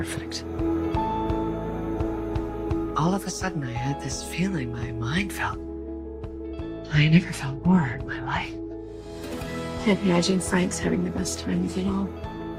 perfect. All of a sudden, I had this feeling my mind felt. I never felt more in my life. Can't imagine Frank's having the best time of it all.